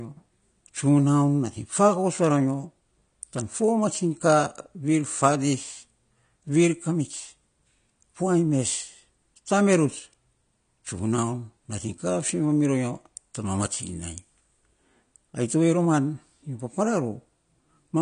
kamiro nyo tan fo mamatsiny vi fadis, vir kamits fuaniny mes tame ruts, tsunaun nating ka fisen vamiro inyo tan mamatsiny ai tovei roman, papara rou